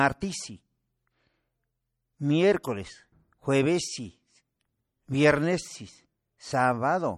martexi, miercoles, juevexi, viernexi, sabado,